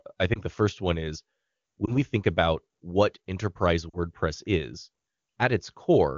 I think the first one is when we think about what enterprise WordPress is, at its core,